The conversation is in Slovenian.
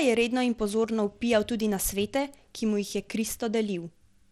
je redno in pozorno vpijal tudi nasvete, ki mu jih je Kristo delil.